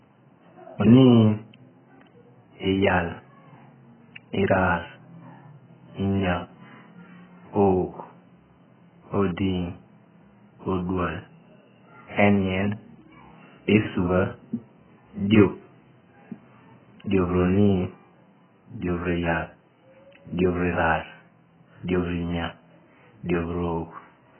oniin iyalp iraar inya oogh odiiny odual enya esugha dioph dooph roniin dioph r'iyal dioph riraar dieph rinya dioph r'oogh